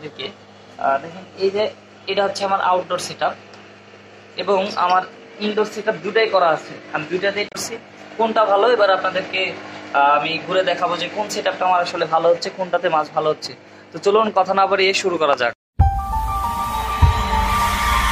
আপনাদেরকে দেখেন এই যে এটা হচ্ছে আমার আউটডোর সেট এবং আমার ইনডোর সেটআপ দুটাই করা আছে আমি দুইটাতেই করছি কোনটা ভালো এবার আপনাদেরকে আমি ঘুরে দেখাবো যে কোন সেট আপটা আমার আসলে ভালো হচ্ছে কোনটাতে মাছ ভালো হচ্ছে তো চলুন কথা না বাড়িয়ে শুরু করা যাক